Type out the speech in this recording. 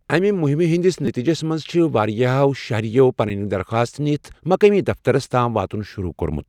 امہِ مہمہ ہٕنٛدس نٔتیٖجَس منٛز چھِ واریاہو شہرٮ۪و پنٕنۍ درخواستہٕ نِتھ مقٲمی دفترس تام واتُن شروع کوٚرمُت۔